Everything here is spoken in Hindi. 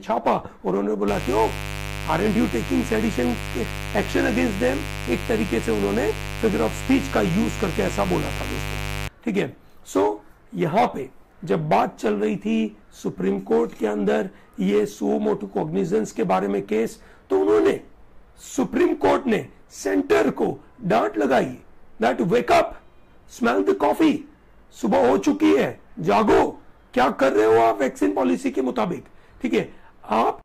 छापा और उन्होंने बोला कि oh are and you taking sedition action against them एक तरीके से उन्होंने फिगर ऑफ स्पीच का यूज करके ऐसा बोला था दोस्तों ठीक है सो यहां पे जब बात चल रही थी सुप्रीम कोर्ट के अंदर ये सो मोटू कोग्निजेंस के बारे में केस तो उन्होंने सुप्रीम कोर्ट ने सेंटर को डांट लगाई that wake up smell the coffee सुबह हो चुकी है जागो क्या कर रहे हो आप वैक्सीन पॉलिसी के मुताबिक ठीक है